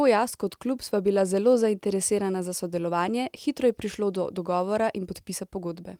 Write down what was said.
jaz kot klub sva bila zelo zainteresirana za sodelovanje, hitro je prišlo do dogovora in podpisa pogodbe.